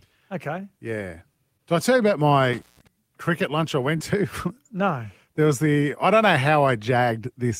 Okay. Yeah. Did I tell you about my cricket lunch I went to? No. there was the, I don't know how I jagged this.